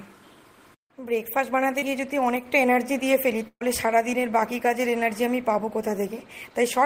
breakfast বানাতে গিয়ে যদি অনেকটা এনার্জি দিয়ে ফেলি তাহলে সারাদিনের বাকি কাজের এনার্জি আমি পাবো কোথা থেকে তাই